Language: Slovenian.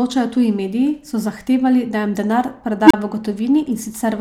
poročajo tuji mediji, so zahtevali, da jim denar preda v gotovini, in sicer